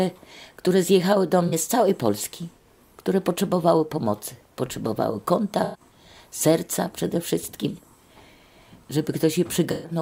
te, które zjechały do mnie z całej Polski, które potrzebowały pomocy, potrzebowały konta, serca przede wszystkim, żeby ktoś je przygarnął,